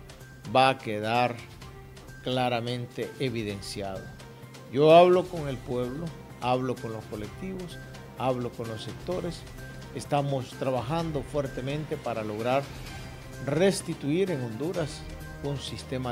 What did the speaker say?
va a quedar claramente evidenciado. Yo hablo con el pueblo, hablo con los colectivos, hablo con los sectores. Estamos trabajando fuertemente para lograr restituir en Honduras un sistema